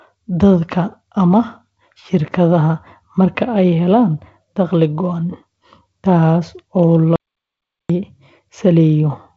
dadka ama shirkadaha marka ay helaan dakhli go'an, taas oo lagu saleeyo